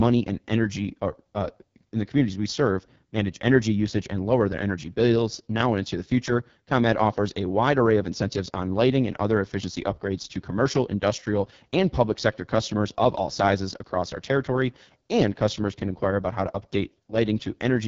money and energy, or uh, in the communities we serve manage energy usage, and lower their energy bills now and into the future. ComEd offers a wide array of incentives on lighting and other efficiency upgrades to commercial, industrial, and public sector customers of all sizes across our territory. And customers can inquire about how to update lighting to energy